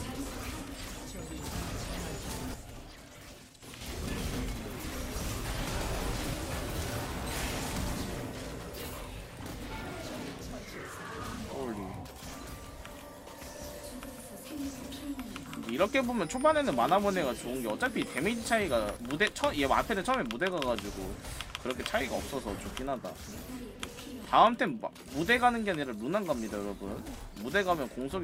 이렇게 보면 초반에는 만화번외가 좋은 게 어차피 데미지 차이가 무대 처, 얘 앞에는 처음에 무대 가가지고 그렇게 차이가 없어서 좋긴 하다 다음 땐 마, 무대 가는 게 아니라 루난 갑니다 여러분 무대 가면 공속이